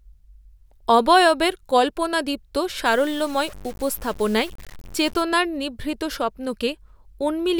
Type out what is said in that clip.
অবয়বের কল্পনাদীপ্ত সারল্যময় উপস্থাপনায় চেতনার, নিভৃত স্বপ্নকে, উন্মীলিত